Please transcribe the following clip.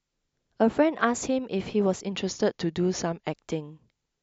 a friend asked him if he was interested to do some acting